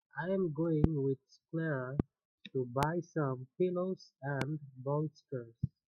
I'm going with Clara to buy some pillows and bolsters.